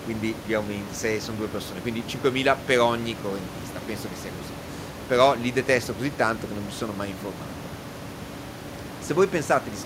quindi vi aumenta se sono due persone, quindi 5.000 per ogni correntista, penso che sia così. Però li detesto così tanto che non mi sono mai informato. Se voi pensate di